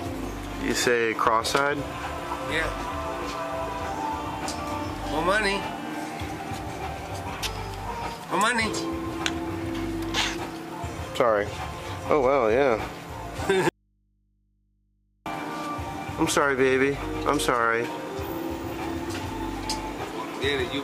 You say cross-eyed? Yeah. More money. More money. Sorry. Oh, wow, yeah. That's I'm sorry, baby. I'm sorry. Yeah,